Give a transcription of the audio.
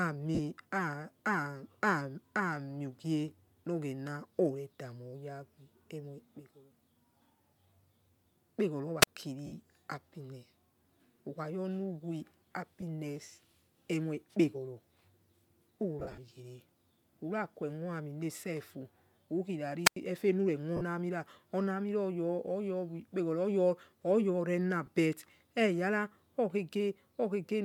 Ami amioghieogena oredioyawe ikpegoro onakiri happiness ukhayonu wi happiness wemoikpegoro urayere uraquemo amine selfu ukirari efenure mionamira oyomoikpegoro oyorena bet eyara okhege